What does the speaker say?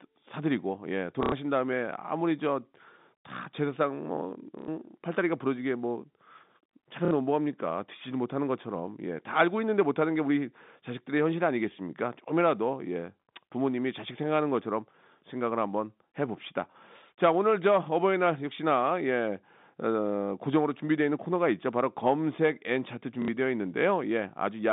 사드리고 예 돌아가신 다음에 아무리 저 다 제사상 뭐 응, 팔다리가 부러지게 뭐 차려놓으면 뭐합니까 드시지 못하는 것처럼 예 다 알고 있는데 못하는 게 우리 자식들의 현실 아니겠습니까 조금이라도 예 부모님이 자식 생각하는 것처럼 생각을 한번 해봅시다 자 오늘 저 어버이날 역시나 예 어, 고정으로 준비되어 있는 코너가 있죠. 바로 검색 앤 차트 준비되어 있는데요. 예, 아주